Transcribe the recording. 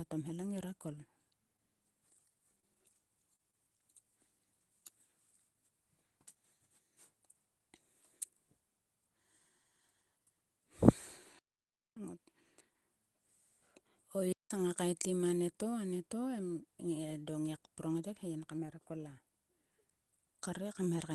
a tomhelang ngira kol. O is ngak kaeti ma nieto em edo ngiak prongyek he yin kam hera kol a kre kam hera